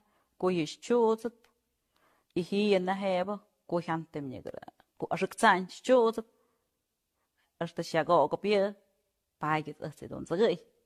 ku'u yë chyusët y ji'i yë neje'e bë ko'o jyantëm ko'o axëk t'sandyë chyut'sëp axta xak okëp yë padyë ëjt's dun t'sëkëy.